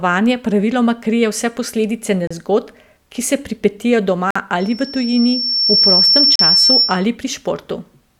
zavarovanje praviloma krije vse posledice nezgod, ki se pripetijo doma ali v tujini, v prostem času ali pri športu.